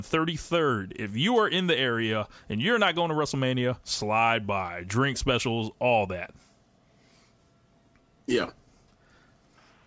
33rd. If you are in the area and you're not going to WrestleMania, slide by. Drink specials, all that. Yeah.